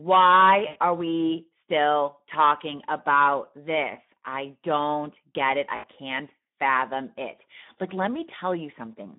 Why are we still talking about this? I don't get it. I can't fathom it. Like, let me tell you something.